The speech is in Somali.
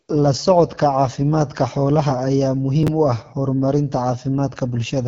La socodka caafimaadka xoolaha ayaa muhiim u ah horumarinta caafimaadka bulshada.